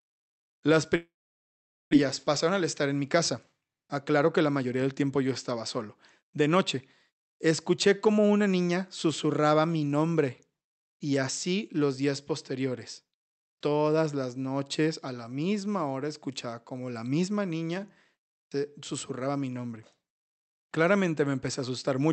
Las ellas pasaron al estar en mi casa. Aclaro que la mayoría del tiempo yo estaba solo. De noche, escuché como una niña susurraba mi nombre, y así los días posteriores todas las noches a la misma hora escuchaba como la misma niña susurraba mi nombre. Claramente me empecé a asustar